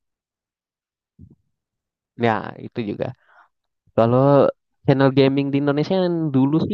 Nah, itu juga Kalau channel gaming di Indonesia yang dulu